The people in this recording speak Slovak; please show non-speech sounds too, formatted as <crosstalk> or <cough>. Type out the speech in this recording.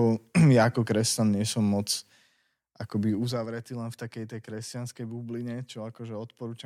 <clears throat> ja ako kresťan nie som moc akoby uzavretý len v takej tej kresťanskej bubline, čo akože odporúčam